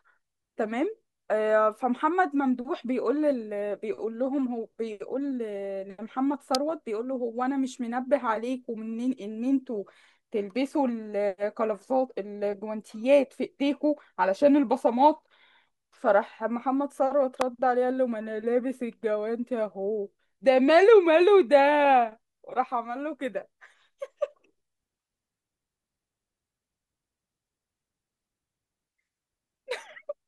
تمام آه، فمحمد ممدوح بيقول لل... بيقول لهم هو بيقول ل- لمحمد ثروت بيقول له هو انا مش منبه عليكم منين ان انتوا تلبسوا القفازات الجوانتيات في ايديكم علشان البصمات فراح محمد ثروت رد عليه قال له ما انا لابس الجوانتي اهو ده ماله ماله ده راح عمل له كده